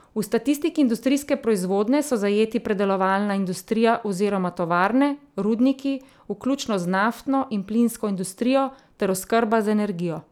V statistiki industrijske proizvodnje so zajeti predelovalna industrija oziroma tovarne, rudniki vključno z naftno in plinsko industrijo ter oskrba z energijo.